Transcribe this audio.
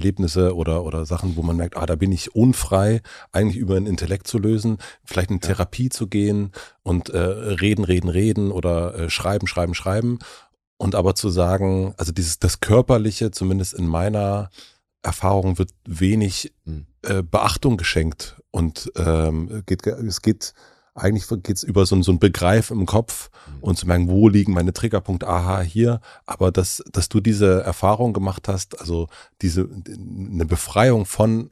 Erlebnisse oder, oder Sachen, wo man merkt, ah, da bin ich unfrei, eigentlich über den Intellekt zu lösen, vielleicht in ja. Therapie zu gehen und äh, reden, reden, reden oder äh, schreiben, schreiben, schreiben. Und aber zu sagen, also dieses, das Körperliche, zumindest in meiner Erfahrung, wird wenig hm. äh, Beachtung geschenkt und ähm, geht, es geht eigentlich geht es über so, so einen Begreif im Kopf mhm. und zu merken, wo liegen meine Triggerpunkte, aha, hier. Aber dass, dass du diese Erfahrung gemacht hast, also diese eine Befreiung von